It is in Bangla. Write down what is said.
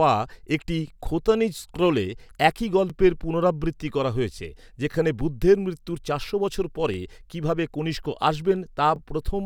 একটি খোতানিজ স্ক্রোলে একই গল্পের পুনরাবৃত্তি করা হয়েছে, যেখানে বুদ্ধের মৃত্যুর চারশো বছর পরে কীভাবে কনিষ্ক আসবেন তা প্রথম